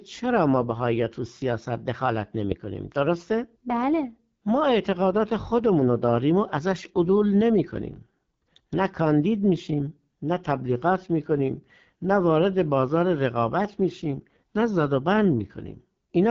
چرا ما به هایی تو سیاست دخالت نمی کنیم درسته؟ بله ما اعتقادات خودمون رو داریم و ازش عدول نمی کنیم نه کاندید میشیم نه تبلیغات میکنیم نه وارد بازار رقابت میشیم نه زد و بند میکنیم اینا